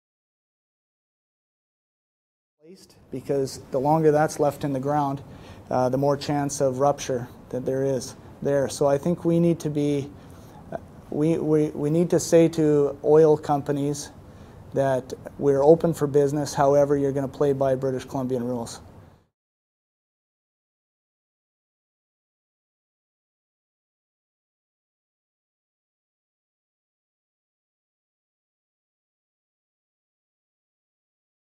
see the old pipeline, 60 year old pipeline, replaced because the longer that's left in the ground, uh, the more chance of rupture that there is there. So I think we need to be, uh, we, we, we need to say to oil companies that we're open for business, however, you're going to play by British Columbian rules.